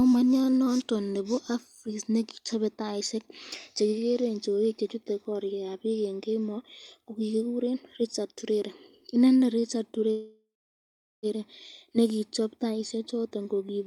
Kipsomaniat noton nebo RVIST nekichope taishek chekikeren chorik chechute korikab bik eng kemoi ko kikikuren Richard Turere, inendet Richard Turere nekichob taishek chondo kokibo